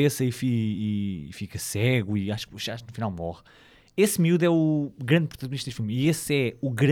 cabeça e, fi, e fica cego e acho, acho que no final morre. Esse miúdo é o grande protagonista deste filme e esse é o grande